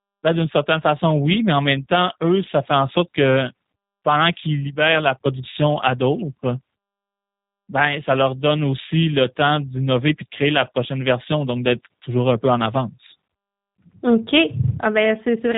Ben, d'une certaine façon, oui, mais en même temps, eux, ça fait en sorte que pendant qu'ils libèrent la production à d'autres, ben, ça leur donne aussi le temps d'innover puis de créer la prochaine version, donc d'être toujours un peu en avance. OK. Ah ben, c'est